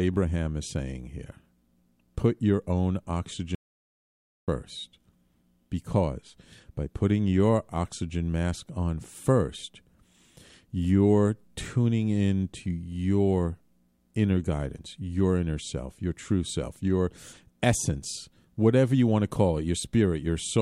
Abraham is saying here. Put your own oxygen first. Because by putting your oxygen mask on first, you're tuning in to your inner guidance, your inner self, your true self, your essence, whatever you want to call it, your spirit, your